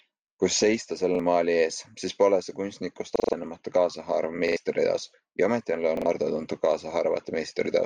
Kui seista selle maali ees, siis pole see kunstnikust olenemata kaasahaarav meistriteos, ja ometi on Leonardo tuntud kaasahaaravate meistriteoste